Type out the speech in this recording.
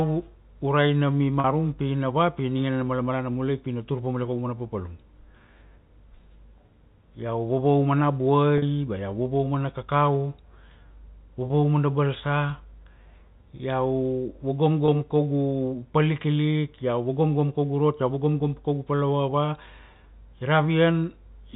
urai ni marum pi na vua pi ningene malamalana mulai pi na tur pa mulai kaugu mana papalum. Iau vavauma na buai ba vavauma na kakau, vavauma na balsa, iau vogomgom kaugu palikilik, iau vogomgom kaugu rot iau vogomgom kaugu pal na vuavua, ravian